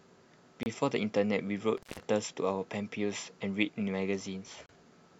before the Internet we wrote letters to our pen pals and read magazines